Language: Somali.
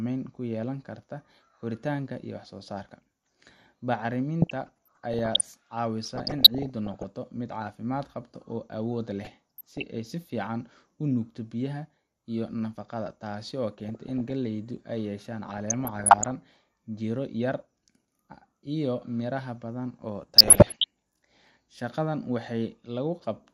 ku yeelan karta koritaanka iyo wax-soosaarka. Bacriminta ayaa caawisa in ciiddu noqoto mid caafimaad qabta oo awood u leh in ay si fiican u nuugto biyaha iyo nafaqada, taasoo keenta in galleydu ay yeeshaan caleemo cagaaran, jirro yar, iyo miraha badan oo tayo leh. Shaqadan waxay lagu